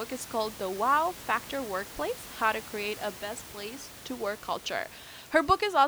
is called The Wow Factor Workplace How to Create a Best Place to Work Culture. Her book is